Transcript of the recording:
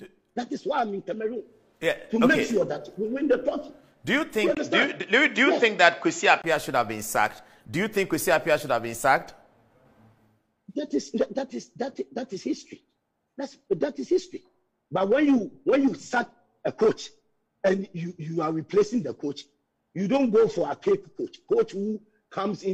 it. That is why I'm in Cameroon. Yeah. To okay. make sure that we win the trophy. Do you think do you, do you, do you yes. think that Kwesi Appiah should have been sacked? Do you think Kwesi Appiah should have been sacked? That is that is that that is history. That's that is history. But when you when you sack a coach and you, you are replacing the coach, you don't go for a cake coach. Coach who comes in